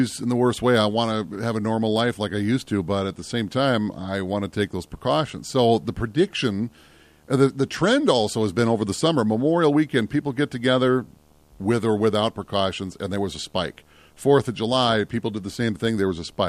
in the worst way. I want to have a normal life like I used to, but at the same time, I want to take those precautions. So the prediction uh, the, the trend also has been over the summer, Memorial Weekend, people get together with or without precautions, and there was a spike. Fourth of July, people did the same thing. There was a spike.